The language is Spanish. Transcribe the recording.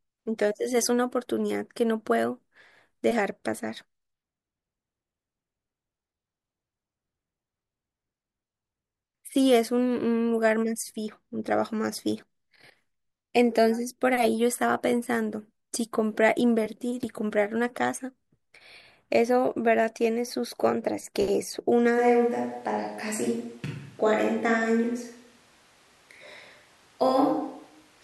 Entonces es una oportunidad que no puedo dejar pasar. Sí, es un, un lugar más fijo, un trabajo más fijo. Entonces por ahí yo estaba pensando, si comprar, invertir y comprar una casa, eso, ¿verdad? Tiene sus contras, que es una deuda para casi 40 años. O